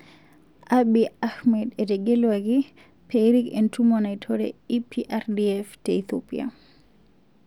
Abiy Ahmed etegelwaki perik entumo naitore EPRDF te Ethiopia.